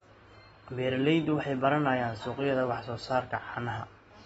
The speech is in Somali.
Beeraleydu waxay baranayaan suuqyada wax soo saarka caanaha.